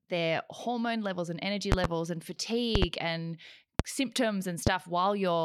their hormone levels and energy levels and fatigue and symptoms and stuff while you're